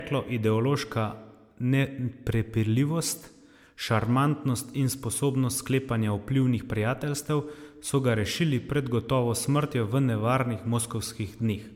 ideološka neprepirljivost, šarmantnost in sposobnost sklepanja vplivnih prijateljstev so ga rešili pred gotovo smrtjo v nevarnih moskovskih dneh.